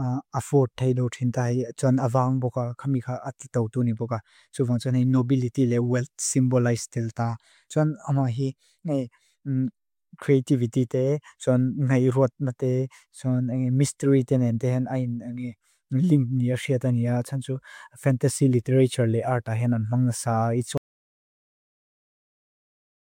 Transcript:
afórd taidóu thintai. Tón avang boka khamiká atitóu túni boka. Tón fóng tón hei nobility le wealth symbolized tilta. Tón amahi ne creativity te, tón ngay ruatna te, tón engi mystery te nhen tehen ayn engi limb ni axiatani a. Tón tón fantasy literature le arta henan mangasá. It's